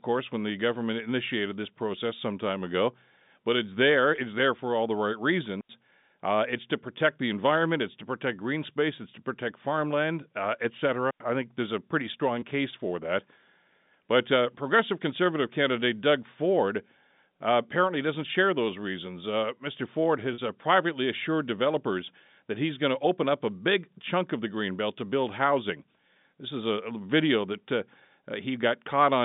course, when the government initiated this process some time ago, but it's there. It's there for all the right reasons. Uh, it's to protect the environment, it's to protect green space, it's to protect farmland, uh, etc. I think there's a pretty strong case for that. But uh, Progressive Conservative candidate Doug Ford uh, apparently doesn't share those reasons. Uh, Mr. Ford has uh, privately assured developers that he's going to open up a big chunk of the Greenbelt to build housing. This is a, a video that uh, uh, he got caught on,